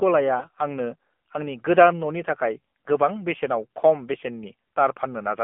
गलाया आंनो आंनि गोदान न'नि थाखाय गोबां बेसेनाव खम बेसेननि तार फान्नो